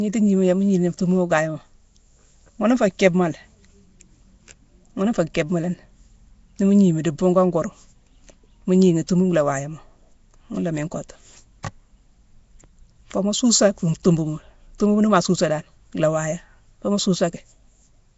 Ngniti ngnima yamma mu gnini, thuumma fu gwayémo: nune nféé kiipma lé. Ghune nféé nkipma lé. Nii mu gniimi di buughone kurma, mu gnimi, thuumma lhaa waayémo. Ghuna miine nkottu. Foo mu suusé mu thumbuma. Thumbu ghune ni ma suusé dan, laa waayé. Foo mu suusé ki.